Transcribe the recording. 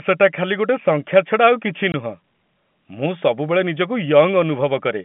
ବୟସଟା ଖାଲି ଗୋଟେ ସଂଖ୍ୟା ଛଡ଼ା ଆଉ କିଛି ନୁହଁ । ମୁଁ ସବୁବେଳେ ନିଜକୁ ୟଙ୍ଗ୍ ଅନୁଭବ କରେ ।